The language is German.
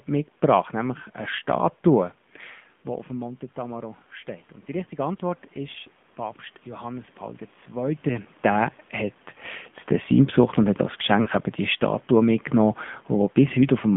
mitgebracht hat, nämlich eine Statue, die auf dem Monte Tamaro steht. Und die richtige Antwort ist Papst Johannes Paul II. Der hat das Tessin besucht und hat als Geschenk eben die Statue mitgenommen, die bis heute auf dem